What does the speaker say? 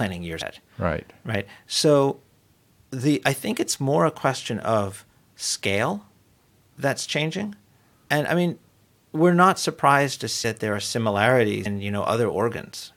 planning years ahead right right so the i think it's more a question of scale that's changing and i mean we're not surprised to see that there are similarities in you know other organs,